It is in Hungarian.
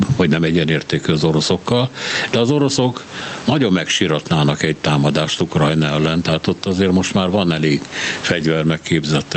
vagy nem egyenértékű az oroszokkal, de az oroszok nagyon megsiratnának egy támadást Ukrajna ellen, tehát ott azért most már van elég fegyver megképzett